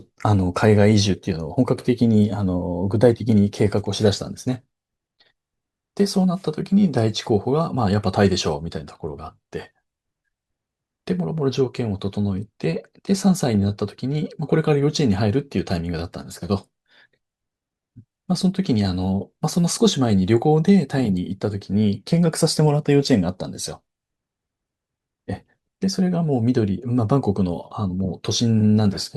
っと、あの、海外移住っていうのを本格的に、あの、具体的に計画をしだしたんですね。で、そうなった時に第一候補が、まあ、やっぱタイでしょう、みたいなところがあって、で、もろもろ条件を整えて、で、3歳になった時に、まあ、これから幼稚園に入るっていうタイミングだったんですけど、まあ、その時に、あの、まあ、その少し前に旅行でタイに行った時に見学させてもらった幼稚園があったんですよ。えで、それがもう緑、まあ、バンコクの、あの、もう都心なんですけ